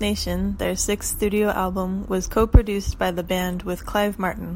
Nation", their sixth studio album, was co-produced by the band with Clive Martin.